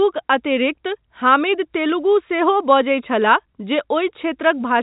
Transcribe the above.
अतिरिक्त हामिद तेलुगु सेहो बजैत छलाह, जे ओहि क्षेत्रक